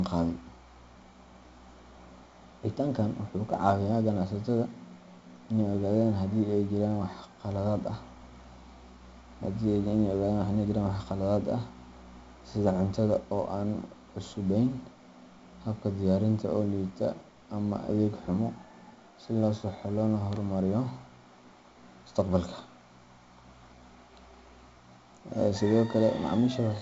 qaaday. Wicitaankan wuxuu ka caawiyaa ganacsatada inay ogaadaan haddii ay jiraan wax khaladaad ah, sida cuntada oo aan cusubayn, habka diyaarinta oo liita, ama adeeg xumo, si loo saxo loona horumariyo mustaqbalka. Sidoo kale, macaamiisha waxay